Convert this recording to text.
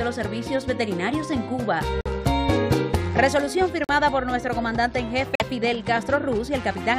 de los servicios veterinarios en Cuba. Resolución firmada por nuestro comandante en jefe Fidel Castro Ruz y el capitán